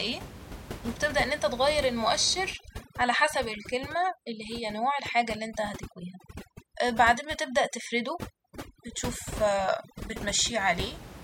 إيه وبتبدأ إن إنت تغير المؤشر على حسب الكلمة اللي هي نوع الحاجة اللي إنت هتكويها بعدين بتبدأ تفرده بتشوف بتمشيه عليه